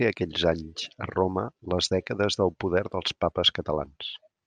aquells anys, a Roma, les dècades del poder dels papes catalans.